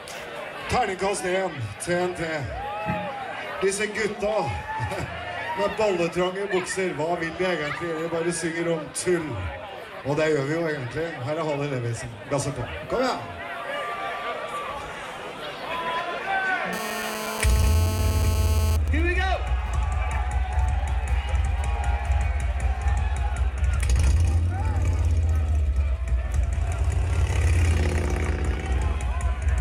Terningkast 1, TNT. Disse gutta med balletrange bukser, hva vil de egentlig? De bare synger om tull. Og det gjør vi jo egentlig. Her er Hanne Levisen. Gasser på. Kom igjen!